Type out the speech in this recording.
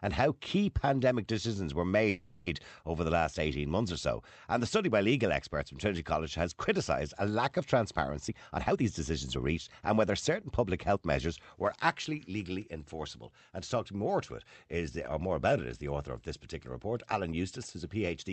and how key pandemic decisions were made over the last 18 months or so. And the study by legal experts from Trinity College has criticised a lack of transparency on how these decisions were reached and whether certain public health measures were actually legally enforceable. And to talk more to it is the, or more about it is the author of this particular report, Alan Eustace, who's a PhD